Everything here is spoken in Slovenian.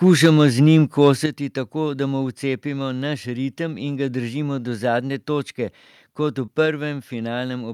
skušamo z njim kosati tako, da mu vcepimo naš ritem in ga držimo do zadnje točke, kot v prvem finalnem